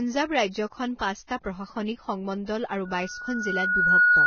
পঞ্জাৱ ৰাজ্যখন পাঁচটা প্ৰশাসনিক সংমণ্ডল আৰু বাইশখন জিলাত বিভক্ত।